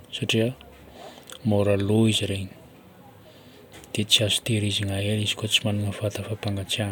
satria môra lo izy iregny. Dia tsy azo tehirizina ela izy koa tsy magnana vata fampangatsiahagna.